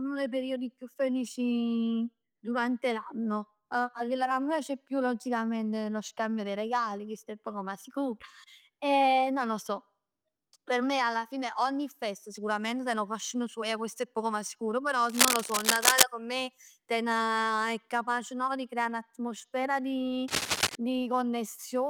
dei periodi più felici durante l'anno. Chell ca m' piace 'e chiù logicamente è lo scambio dei regali, chest è poco ma sicuro e non lo so. P' me alla fine ogni festa sicuramente ten 'o fascino suoj e questo è poco ma sicuro, però non lo so, il Natale p' me ten è capace no? 'E creà l'atmosfera di di